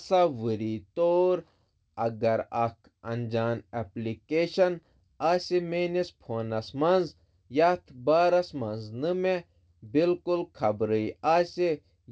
تصور کٔرِو، اگر کانٛہہ نامعلوم ایپلیکیشن آسہِ مےٚ فون، یُس لوٗکَن مُتعلِق زانٛکٲری دِوان، امہِ برٛونٛہہ زِ